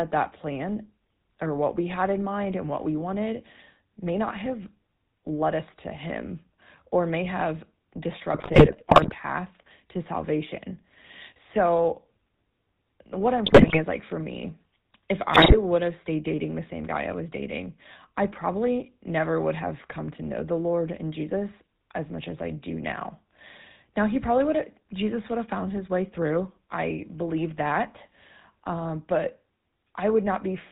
that that plan or what we had in mind and what we wanted may not have led us to him or may have disrupted our path to salvation. So what I'm saying is like for me, if I would have stayed dating the same guy I was dating, I probably never would have come to know the Lord and Jesus as much as I do now. Now, he probably would have, Jesus would have found his way through. I believe that. Um, but I would not be